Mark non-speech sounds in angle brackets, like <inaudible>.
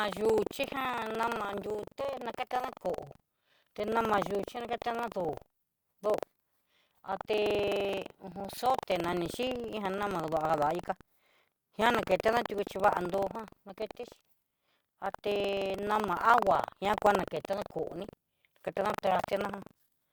yuu chijan, nama nriuté nakena koó tenama yuchi nakena ndó, ndó <hesitation> zote nani chi nguia dama ná iká ngia naketena, chi kuchi vando jan naketexhi, <hesitation> nama agua ña kuan nakena koó ní nakena traste ná,